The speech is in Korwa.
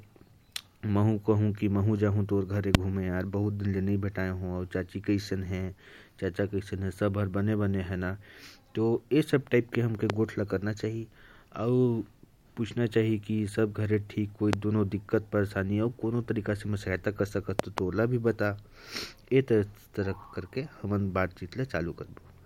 करने के लिए।"